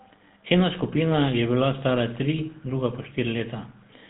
Ena skupina je bila stara tri, druga pa štiri leta.